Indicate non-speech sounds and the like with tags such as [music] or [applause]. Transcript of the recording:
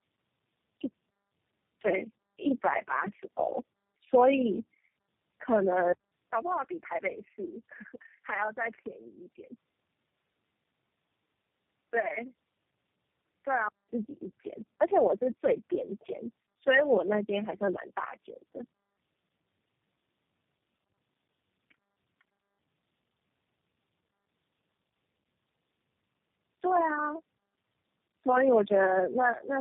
对，一百八十欧，所以可能搞不好比台北市 [laughs] 还要再便宜一点。对，对啊，我自己一间，而且我是最边间，所以我那间还算蛮大间的。对啊，所以我觉得那那